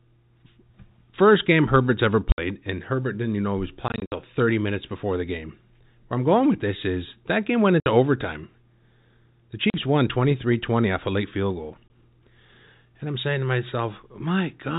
first game Herbert's ever played, and Herbert didn't even know he was playing until 30 minutes before the game. Where I'm going with this is that game went into overtime. The Chiefs won 23 20 off a late field goal. And I'm saying to myself, my